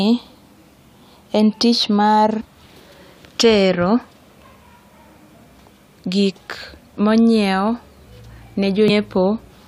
e tich mar tero gik monyiew ne jonyiepo